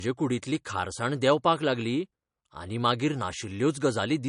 कुडींतली खारसाण देंवपाक लागली, आनी मागीर नाशिल्ल्योच गजाली